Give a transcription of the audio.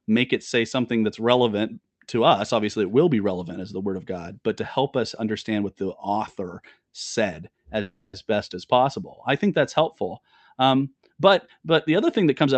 make it say something that's relevant to us obviously it will be relevant as the word of god but to help us understand what the author said as best as possible i think that's helpful um, but but the other thing that comes